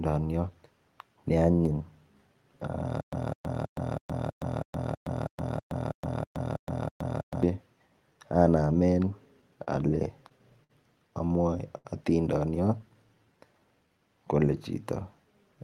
atindoniot neanyiny anamen ale amuoe atindoniot kole chito